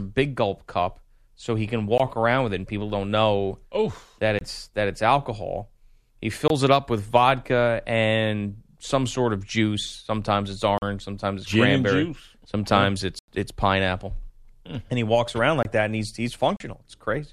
big gulp cup so he can walk around with it and people don't know that it's that it's alcohol. He fills it up with vodka and some sort of juice. Sometimes it's orange, sometimes it's Gin cranberry, sometimes yeah. it's it's pineapple. Hmm. And he walks around like that and he's he's functional. It's crazy.